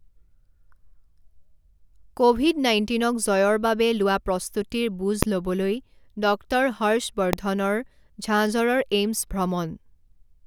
Covid নাইণ্টিনক জয়ৰ বাবে লোৱা প্ৰস্তুতিৰ বুজ ল বলৈ ডক্টৰ হৰ্ষৱৰ্দ্ধনৰ ঝাঁঝৰৰ এইমছ ভ্ৰমণ